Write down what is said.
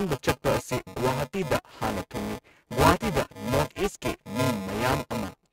ꯆꯠꯄ ꯑꯁꯤ ꯒꯨꯍꯥꯇꯤꯗ ꯍꯥꯟꯅ ꯊꯨꯡꯉꯤ꯫ ꯒꯨꯍꯥꯇꯤꯗ ꯅꯣꯔꯊ ꯏꯁꯀꯤ ꯃꯤ ꯃꯌꯥꯝ ꯑꯃ